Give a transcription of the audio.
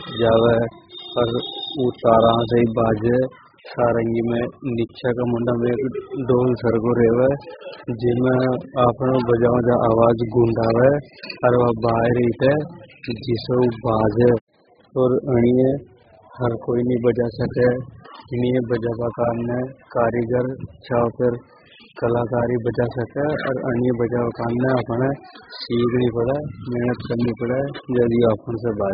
बजावे अर ऊ तारा से ही बाजे। सारंगी में नीचे ढोल सरका रेवे जीमे आवाज गुंडावे जिसे आवाज बायरे हीट। अन्यीय हर कोई नि बजा सके अन्य बजा बा करने कारीगर। या फेर कलाकार छावे अनीय बजा बा करने आपने शिख नि पड़े। मेहनत करनी पड़े।